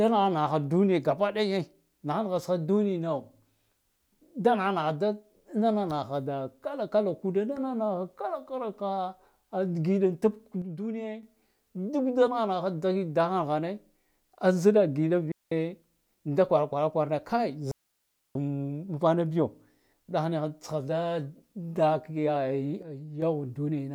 dngha nghaha dani gabaɗaye nakha nakhatsha dunino danagha nagha da nagha naghaha da kala kalak ude nagha naghaha kala kala an gida tibk duniye duk da ngha ngha digit daghanghane aziɗa giɗa vine da kwara kwaraha kwarane kai kiɗan vanabiyo uɗakh nikhatsaha da dakiye yawon diniyana